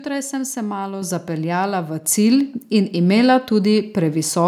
sem se malo zapeljala v cilj in imela tudi previsoko